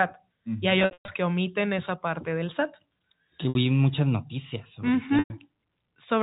SAT. Y hay otras que omiten esa parte del SAT. Que vi muchas noticias sobre sobre